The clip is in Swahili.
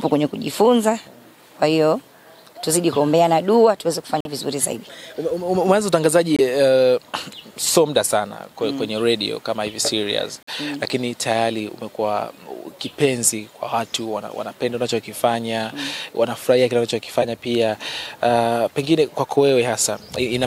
kwenye kujifunza, kwa hiyo tuzidi kuombea na dua tuweze kufanya vizuri zaidi. Umeanza utangazaji uh, so muda sana mm. kwenye mm. radio kama hivi serious mm. lakini tayari umekuwa kipenzi kwa watu, wanapenda unachokifanya, mm. wanafurahia kile unachokifanya pia. Uh, pengine kwako wewe hasa ina